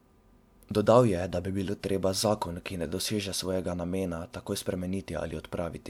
Dodal je, da bi bilo treba zakon, ki ne doseže svojega namena, takoj spremeniti ali odpraviti.